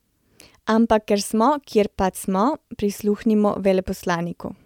Ampak ker smo, kjer pač smo, prisluhnimo veleposlaniku.